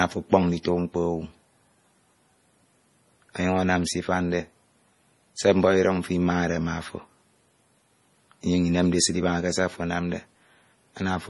afo ọkpọñ ndituk mkpo owu ọnyañ anam s'ifande, se mbọhọ iduñ mfo I made ma afo inyuñ ineme de esida ibaña ke se afo anamde ana afo